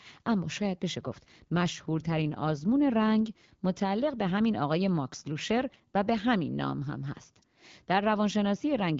اما شاید بشه گفت مشهورترین آزمون رنگ متعلق به همین آقای ماکس لوشر و به همین نام هم هست در روانشناسی رنگ